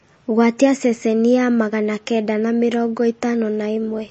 gwatia ceceni ya magana kenda ma mĩrongo ĩtano na ĩmwe